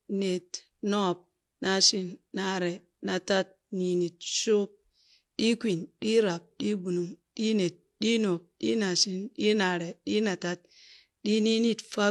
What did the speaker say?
Ned, Noob, Naashin, Naaree, Natad, Niinid, Shuub, ɗiikwin, ɗiirab, ɗiigbunung, ɗiined, ɗiinoob, ɗiinaashin, ɗiinaare, ɗiinatad, ɗiiniinid,